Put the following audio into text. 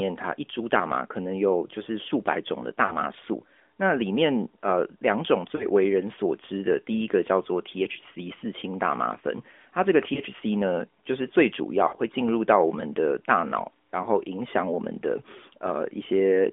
面，它一株大麻可能有就是数百种的大麻素。那里面呃，两种最为人所知的，第一个叫做 THC 四氢大麻酚，它这个 THC 呢，就是最主要会进入到我们的大脑。然后影响我们的呃一些